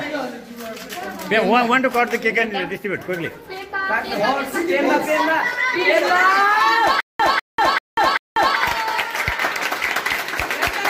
pay want to cut the cake and distribute quickly